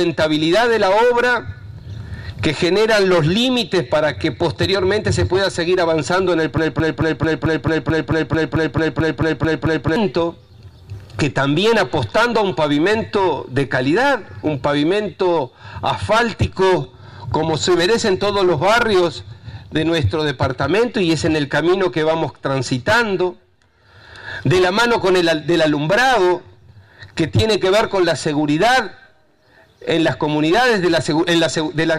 sustentabilidad de la obra, que generan los límites para que posteriormente se pueda seguir avanzando en el pavimento, que también apostando a un pavimento de calidad, un pavimento asfáltico, como se merece en todos los barrios de nuestro departamento y es en el camino que vamos transitando, de la mano con el del alumbrado, que tiene que ver con la seguridad en las comunidades,